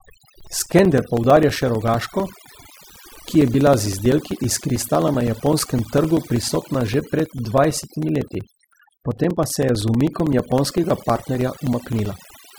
Skender poudarja še Rogaško, ki je bila z izdelki iz kristala na japonskem trgu prisotna že pred dvajsetimi leti, potem pa se je z umikom japonskega partnerja umaknila.